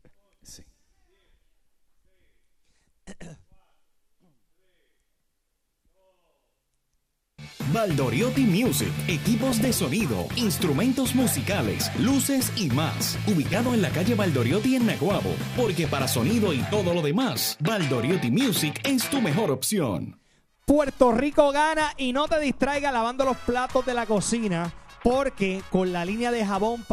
Sí. Valdoriotti Music, equipos de sonido, instrumentos musicales, luces y más. Ubicado en la calle Valdoriotti en Naguabo, porque para sonido y todo lo demás, Valdoriotti Music es tu mejor opción. Puerto Rico gana y no te distraiga lavando los platos de la cocina porque con la línea de jabón